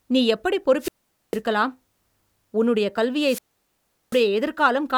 நீ எப்படி இருக்கலாம்? உன்னுடைய கல்வியைச் எதிர்காலம்